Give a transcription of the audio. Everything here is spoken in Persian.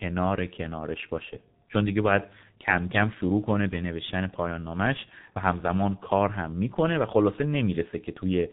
کنار کنارش باشه چون دیگه باید کم کم شروع کنه به نوشتن پایان نامش و همزمان کار هم میکنه و خلاصه نمیرسه که توی